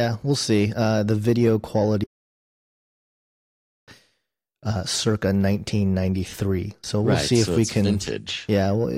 we'll see. Uh, the video quality uh, circa 1993. So we'll right, see if so we can. Vintage. Yeah, well,